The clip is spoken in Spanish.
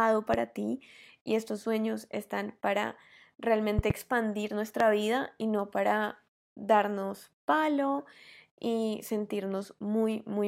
para ti y estos sueños están para realmente expandir nuestra vida y no para darnos palo y sentirnos muy, muy,